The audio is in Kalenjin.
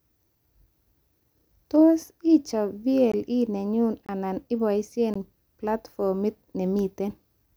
Tos, ichob VLE nenyu anan iboishe platformit nemiten